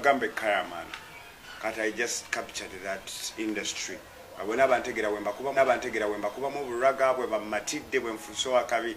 gwebagamba caraman kati i just captured that industry abona bantegeera bwembakubamu obulaga bwe bamatidde bwenfuuse wakabi